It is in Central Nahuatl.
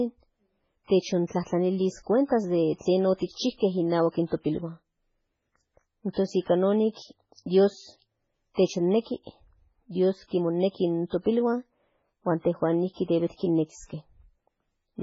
techonilis cuentas de tlen otikchijke inahuak in pilhuan tos nikanon dios techoneki dios kimoneki in to pilhuan tos nijki debe kinnekiske